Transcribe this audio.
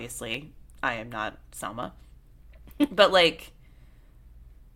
obviously, I am not Selma. but like,